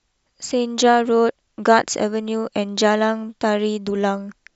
Senja Road Guards Avenue and Jalan Tari Dulang